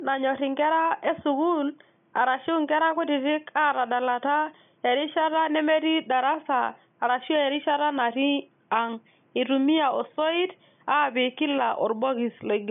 nanyor inkera e sukuul arashu inkera kutitik atadalata erishata nemetii darasa arashu erishata natii angitumia osoit aapik kila orbokis oingero